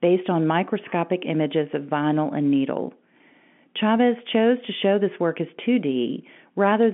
based on microscopic images of vinyl and needle. Chavez chose to show this work as 2D rather